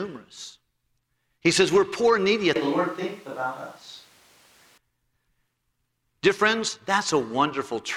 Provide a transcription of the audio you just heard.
numerous. He says, We're poor and needy, yet the Lord thinketh about us. Dear friends, that's a wonderful